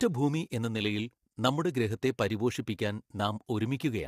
ഒരൊറ്റഭൂമി എന്ന നിലയിൽ, നമ്മുടെ ഗ്രഹത്തെ പരിപോഷിപ്പിക്കാൻ നാം ഒരുമിക്കുകയാണ്.